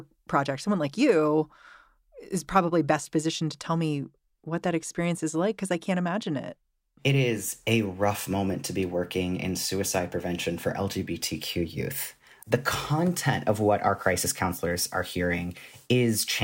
Project, someone like you, is probably best positioned to tell me what that experience is like because I can't imagine it. It is a rough moment to be working in suicide prevention for LGBTQ youth. The content of what our crisis counselors are hearing is